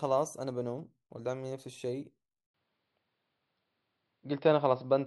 خلاص أنا بنوم ولد عمي نفس الشيء قلت أنا خلاص بنتظر